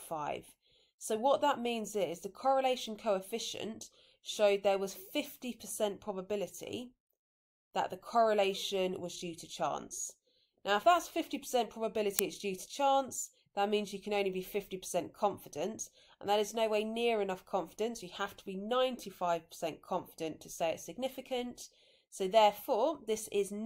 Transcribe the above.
So what that means is the correlation coefficient showed there was 50% probability that the correlation was due to chance. Now, if that's 50% probability it's due to chance, that means you can only be 50% confident, and that is no way near enough confidence. You have to be 95% confident to say it's significant. So, therefore, this is